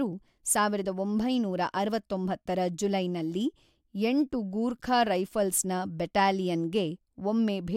ಸಾವಿರದ ಒಂಭೈನೂರ ಅರವತ್ತೊಂಬತ್ತರ ಜುಲೈನಲ್ಲಿ ಎಂಟು ಗೂರ್ಖಾ ರೈಫಲ್ಸ್‌ನ ಬೆಟಾಲಿಯನ್‌ಗೆ ಒಮ್ಮೆ